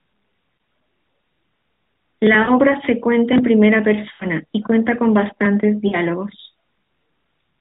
La obra se cuenta en primera persona, y cuenta con bastantes diálogos.